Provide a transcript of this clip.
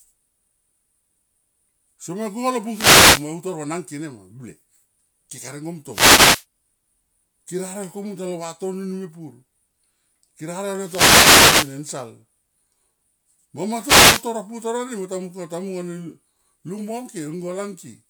soma igo lo bung kina ro me utor va nang ke nema ble keka ringom tom ke radel komu talo vatono ni mepur ke radel aun toro nsal moma tol ta utor va putor andi mo ta mung mo lung mo ke ngol angke